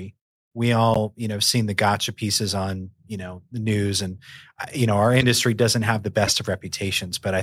we all you know seen the gotcha pieces on you know the news and uh, you know our industry doesn't have the best of reputations but i